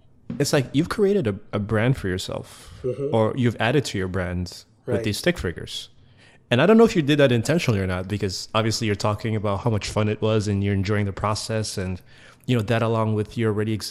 it's like you've created a, a brand for yourself, mm-hmm. or you've added to your brand right. with these stick figures. And I don't know if you did that intentionally or not, because obviously you're talking about how much fun it was and you're enjoying the process, and you know that along with your already